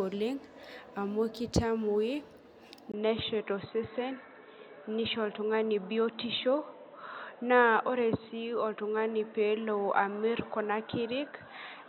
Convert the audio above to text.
oleng amu kitamui neshet osesen nisho oltungani biotisho, na ore si oltungani pelo amir kuna kirik